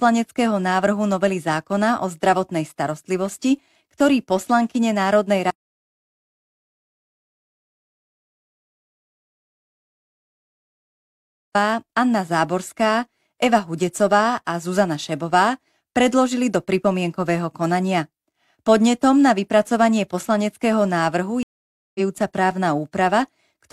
poslaneckého návrhu novely zákona o zdravotnej starostlivosti, ktorý poslankyne Národnej Cigániková, Anna Záborská, Eva Hudecová a Zuzana Šebová predložili do pripomienkového konania. Podnetom na vypracovanie poslaneckého návrhu chýbajúca právna úprava,